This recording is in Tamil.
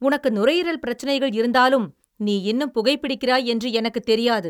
உனக்கு நுரையீரல் பிரச்சனைகள் இருந்தாலும் நீ இன்னும் புகைபிடிக்கிறாய் என்று எனக்குத் தெரியாது.